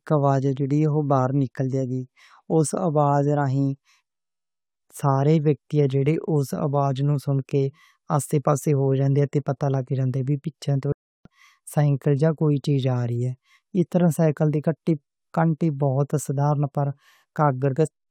اک آواز جڑی اوہ باہر نکل جاوے گی۔ اس آواز رہین سارے ویکتی جڑے اس آواز نوں سن کے آسے پاسے ہو جاندے ہاں تے پتا لگ جاندے ہاں بھی پچھے توں سائیکل جا کوئی چیز جا رہی ہے۔ ایترن سائیکل دی کنٹی بہت سدھارن پر قواعد دے